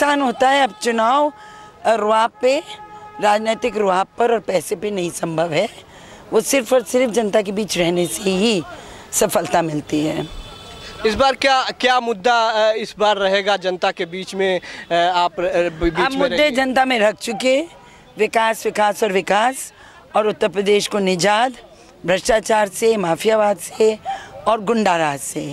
होता है अब चुनाव रुआब पे राजनीतिक रुआब पर और पैसे पे नहीं संभव है वो सिर्फ और सिर्फ जनता के बीच रहने से ही सफलता मिलती है इस बार क्या क्या मुद्दा इस बार रहेगा जनता के बीच में आप बीच आप में मुद्दे जनता में रख चुके विकास विकास और विकास और उत्तर प्रदेश को निजात भ्रष्टाचार से माफियावाद से और गुंडाराज से